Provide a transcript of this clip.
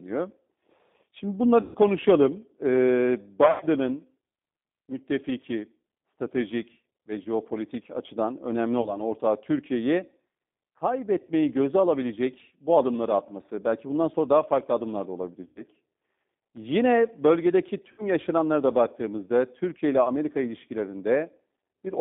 bekleniyor. Şimdi bunları konuşalım. Ee, Biden'ın müttefiki, stratejik ve jeopolitik açıdan önemli olan ortağı Türkiye'yi kaybetmeyi göze alabilecek bu adımları atması, belki bundan sonra daha farklı adımlar da olabilecek. Yine bölgedeki tüm yaşananlara da baktığımızda Türkiye ile Amerika ilişkilerinde bir